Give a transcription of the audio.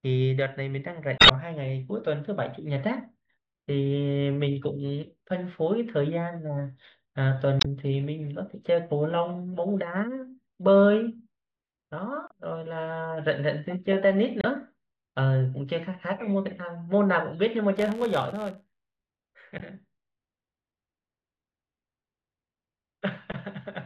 thì đợt này mình đang rảnh hai ngày cuối tuần thứ bảy chủ nhật á thì mình cũng phân phối thời gian là à, tuần thì mình có thể chơi cầu lông bóng đá bơi đó rồi là rảnh rảnh thì chơi tennis nữa Ờ, cũng chơi khá khá các môn thể thao môn nào cũng biết nhưng mà chơi không có giỏi thôi